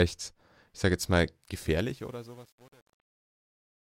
ich sage jetzt mal, gefährlich oder sowas wurde? Weil ich meine, bei fremden Leuten zu